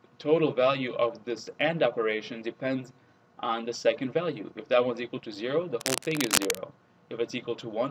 total value of this AND operation depends on the second value. If that one's equal to 0, the whole thing is 0. If it's equal to 1,